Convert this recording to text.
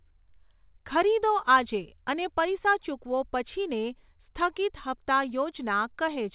ખરીદો આજે અને પૈસા ચૂકવો પછીને સ્થગિત હપ્તા યોજના કહે